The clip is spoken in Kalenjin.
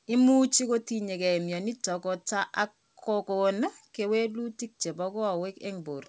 Imuchi kotinyge mionitok kota ak kokon kewelutik chebo kowek eng' borto